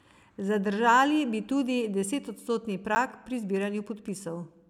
Zadržali bi tudi desetodstotni prag pri zbiranju podpisov.